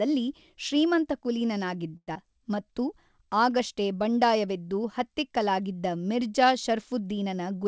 ಶ್ರೀಮಂತಕುಲೀನನಾಗಿದ್ದ ಮತ್ತು ಆಗಷ್ಟೇ ಬಂಡಾಯವೆದ್ದು ಹತ್ತಿಕ್ಕಲಾಗಿದ್ದ ಮಿರ್ಜಾ ಶರ್ಫುದ್ದೀನನ